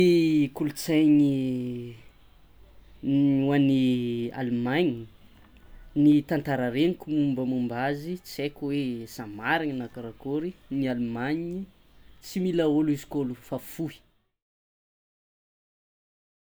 Ny kolontsain'i hoan'i Allemagne ny tantara reniko ny mombamomba azy tsy aiko ho asa mariny na karakôry ny Allemagne tsy mila olo izy kô efa fohy mila ôlo lava fogna zany tadiavinjare